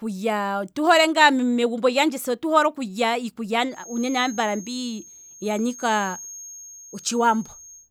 ngaye megumbo lyandje otuhole ngaa uunene nene okulya iikulya mbi yafa yanika otshiwambo,